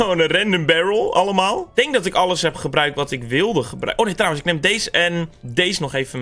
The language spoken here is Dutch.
een, random barrel allemaal. Ik denk dat ik alles heb gebruikt wat ik wilde gebruiken. Oh nee, trouwens, ik neem deze en deze nog even